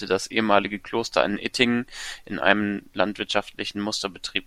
das ehemalige Kloster in Ittingen in einen landwirtschaftlichen Musterbetrieb